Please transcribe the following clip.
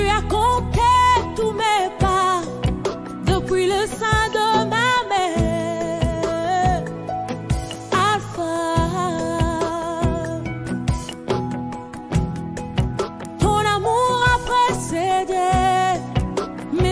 Céder mes